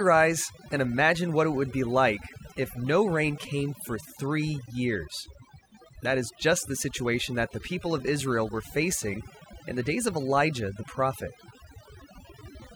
your eyes and imagine what it would be like if no rain came for three years. That is just the situation that the people of Israel were facing in the days of Elijah the prophet.